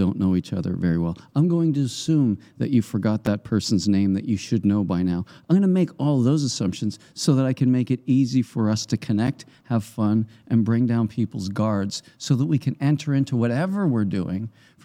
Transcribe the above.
don't know each other very well. I'm going to assume that you forgot that person's name that you should know by now. I'm going to make all those assumptions so that I can make it easy for us to connect, have fun, and bring down people's guards so that we can enter into whatever we're doing